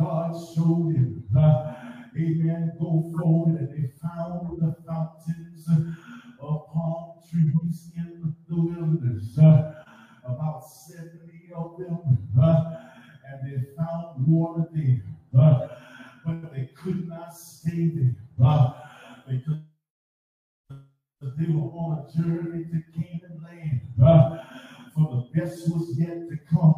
God showed him. Amen. Go forward and they found the fountains of palm trees in the wilderness. About 70 of them. And they found water there. But they could not stay there. Because they were on a journey to Canaan land, uh, for the best was yet to come.